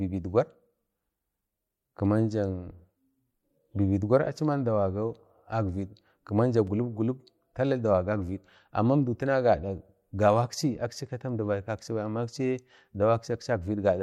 vavidgue kiman jak vavidgur achiman dawaga akvid kiman ja gulup-gulup tala dawa akvid amma tanamdau gawakchi akchi kata əmda vaikwakchi bai amma akchiyi dawakchi jlawaga akvid gada